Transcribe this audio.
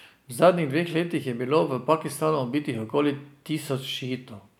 V zadnjih dveh letih je bilo v Pakistanu ubitih okoli tisoč šiitov.